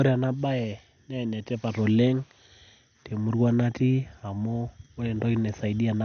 ore ena bae naa enetipat oleng' temurua natii amu ore kulokeek naa